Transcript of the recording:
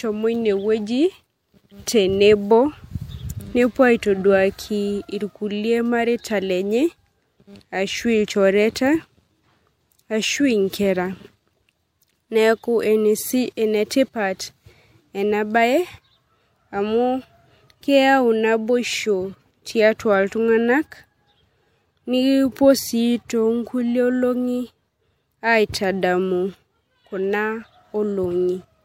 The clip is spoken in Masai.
inewueji tenebo nepuo aitoduaki irkulie mareita lenye ashu nkera neaku enetipat enabae amu keyau naboisho tiatua ltunganak nikipuo na tonkulie olongi aitadamu kuna olongi